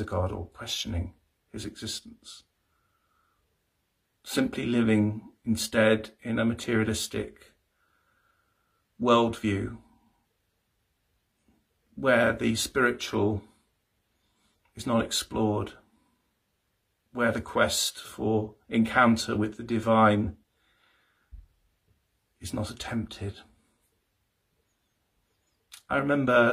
a God or questioning his existence. Simply living instead in a materialistic worldview where the spiritual is not explored, where the quest for encounter with the divine is not attempted. I remember